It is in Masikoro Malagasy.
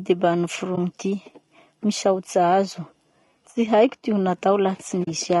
debat noforony ty: 'Misaotsy azo. Tsy haiko ty ho natao laha tsy nisy